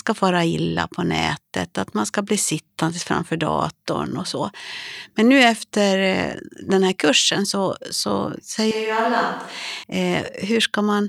ska fara illa på nätet, att man ska bli sittande framför datorn och så. Men nu efter eh, den här kursen så, så säger ju alla att eh, hur ska man